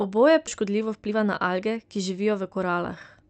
Oboje škodljivo vpliva na alge, ki živijo v koralah.